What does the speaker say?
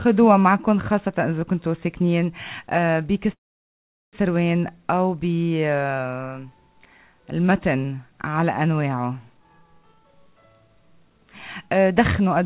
خدوها معكم خاصة إذا كنتوا ساكنين آه، بكسروين أو ب آه، المتن على أنواعه آه، دخنوا قد